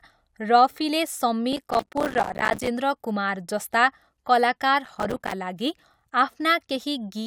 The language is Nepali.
रफीले सम्मी कपुर र राजेन्द्र कुमार जस्ता कलाकारहरूका लागि आफ्ना केही